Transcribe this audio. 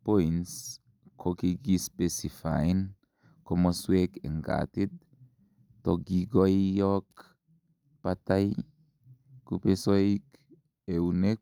points kokikispecifien komoswek en katit, togikoiok, batai, kupesoik, eunek